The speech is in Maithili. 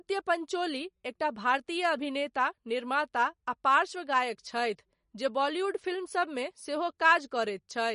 पञ्चोली एकटा भारतीय अभिनेता, निर्माता आ पार्श्व गायक छथि, जे बॉलीवुड फिल्म सबमे सेहो काज करैत छथि